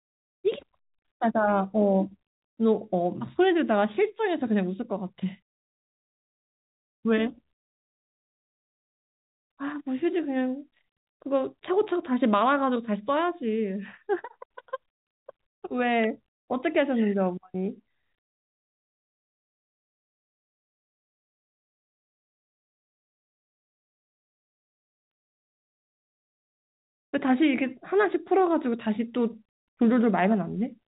이게 다가 어, 너, 어, 막 소리 지르다가 실성해서 그냥 웃을 것 같아. 왜? 아, 뭐 휴지 그냥 그거 차고차고 다시 말아가지고 다시 써야지. 왜? 어떻게 하셨는데, 어머니? 왜 다시 이렇게 하나씩 풀어가지고 다시 또 돌돌돌 말면 안 돼?